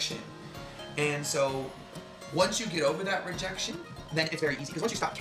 And so once you get over that rejection, then it's very easy. Because once you stop